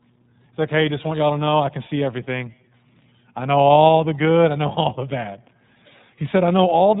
He's like, hey, just want y'all to know I can see everything. I know all the good, I know all the bad. He said, I know all